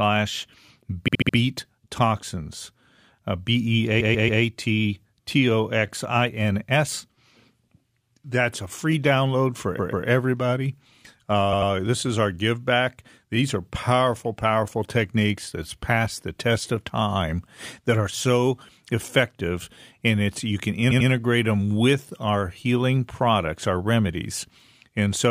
slash beat toxins, uh, B E A T T O X I N S. That's a free download for everybody. Uh, this is our give back. These are powerful, powerful techniques that's passed the test of time that are so effective. And it's you can integrate them with our healing products, our remedies. And so,